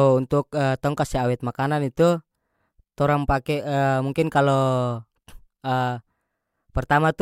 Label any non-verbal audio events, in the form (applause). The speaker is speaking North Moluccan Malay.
untuk (hesitation) tong kase awet makanan itu torang pake (hesitation) mungkin kalo (hesitation) pertama